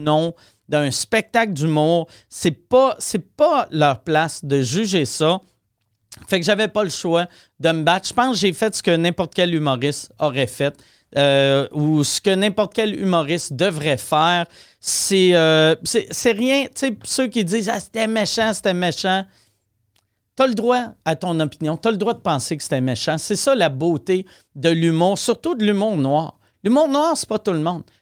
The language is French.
non d'un spectacle d'humour, c'est pas c'est pas leur place de juger ça. Fait que j'avais pas le choix de me battre. Je pense que j'ai fait ce que n'importe quel humoriste aurait fait. Euh, ou ce que n'importe quel humoriste devrait faire, euh, c'est c'est rien. Tu sais, ceux qui disent ah, c'était méchant, c'était méchant. T'as le droit à ton opinion, t'as le droit de penser que c'était méchant. C'est ça la beauté de l'humour, surtout de l'humour noir. L'humour noir, c'est pas tout le monde.